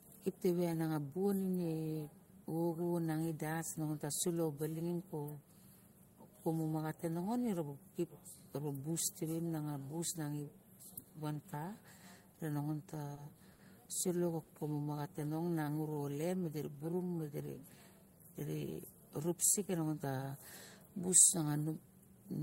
dik tive mianga kumu xoxo mengi das ko baling ko kumu maxat ke nongon di kip vustive mianga bus na vangra re nongon to sulo ka ve maxat te nongon nenge role iru buru menge bere rup sik ke nongon ka vus a